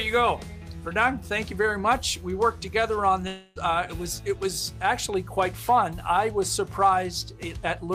you go. Bernard, thank you very much. We worked together on Uh, it was it was actually quite fun. I was surprised at